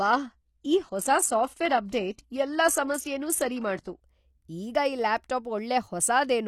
ವಾಹ್, ಈ ಹೊಸ ಸಾಫ್ಟ್ವೇರ್ ಅಪ್ಡೇಟ್ ಎಲ್ಲಾ ಸಮಸ್ಯೆನೂ ಸರಿ ಮಾಡ್ತು. ಈಗ್ ಈ ಲ್ಯಾಪ್ಟಾಪ್ ಒಳ್ಳೆ ಹೊಸಾದೇನೋ